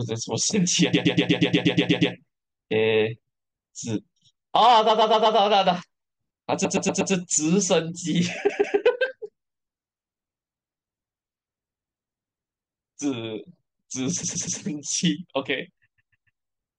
是什么生机啊？诶，子啊，到到到，啊，这直升机，直直升机，OK